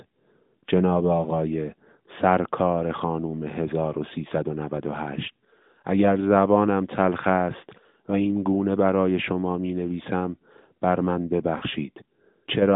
جناب آقای سرکار خانوم 1398 اگر زبانم تلخ است و این گونه برای شما می نویسم بر من ببخشید چرا